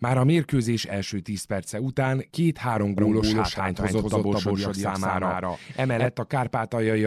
már a mérkőzés első 10 perce után két-három gólos hátrányt hozott a borsodiak számára. Emellett a kárpátaljaiak